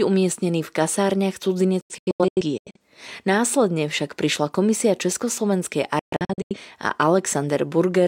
umiestnený v kasárniach cudzineckej légie. Následne však prišla komisia Československej armády a Alexander Burger